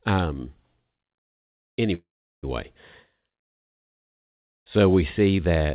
um, anyway, so we see that